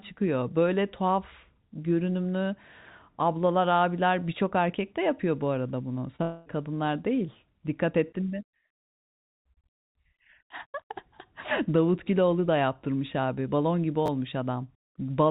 çıkıyor. Böyle tuhaf görünümlü ablalar, abiler birçok erkek de yapıyor bu arada bunu. Sadece kadınlar değil. Dikkat ettin mi? Davut Güloğlu da yaptırmış abi. Balon gibi olmuş adam. Balon